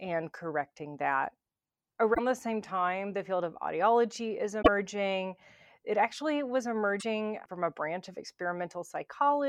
and correcting that around the same time, the field of audiology is emerging. It actually was emerging from a branch of experimental psychology,